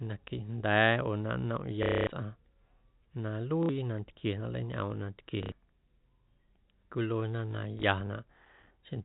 naquiiꞌ jnda̱a̱ oo na nnomꞌya tsꞌaⁿ na nluii nantquie na nleiñꞌoomꞌ nantquie cwiluena na yanaꞌ xjeⁿ